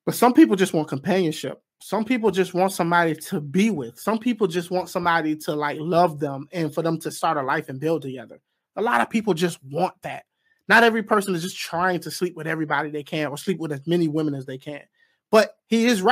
but some people just want companionship. Some people just want somebody to be with. Some people just want somebody to like love them and for them to start a life and build together. A lot of people just want that. Not every person is just trying to sleep with everybody they can or sleep with as many women as they can. But he is